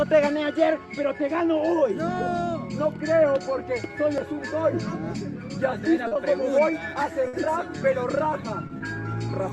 no te gané ayer, pero te gano hoy. No, no creo porque soy el un Ya has visto cómo voy, hace rap, pero raja.